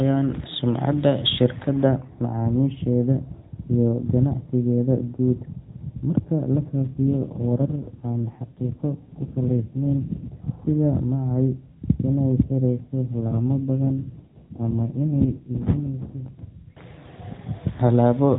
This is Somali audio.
hayaan sumcadda shirkadda, macaamiisheeda, iyo ganacsigeeda guud. Marka la faafiyo warar aan xaqiiqo ku salaysnayn, sida Macy inay xirayso laamo badan, ama inay iibinayso alaabo